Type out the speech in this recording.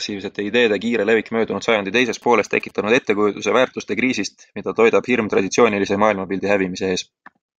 progressiivsete ideede kiire levik möödunud sajandi teises pooles tekitanud ettekujutuse väärtuste kriisist, mida toidab hirm traditsioonilise maailmapildi hävimise ees.